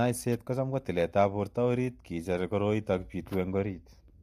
Kanyoiset kocham ko tilet ap porto orit kicher koroitok pitu ing orit.